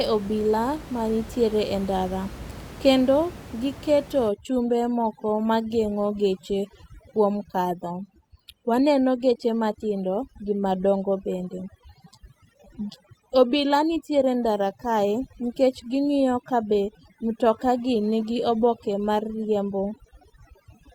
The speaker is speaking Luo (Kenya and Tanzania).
obilama nitiere e ndara. Kendo giketo chumbe moko mageng'o geche kuom kadho. Waneno geche mathindo gi madongo bende. Obila nitiere e ndara kae, nikech ging'iyo ka be mtoka gi nigi oboke mar riembo